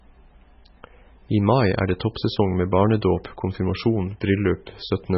I mai er det toppsesong med barnedåp, konfirmasjon, bryllup , 17.